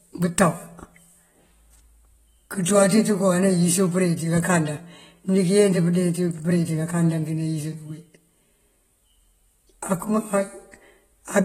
butawa kënţuwa ţí ţënko anawisëba përe ţí kankanda mëndiŋ yenţ pëndee përe ţí kankanda kí nawisëna kí akëma.